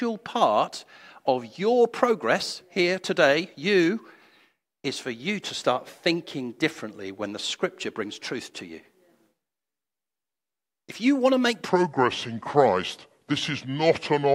part of your progress here today, you, is for you to start thinking differently when the scripture brings truth to you? If you want to make progress in Christ, this is not an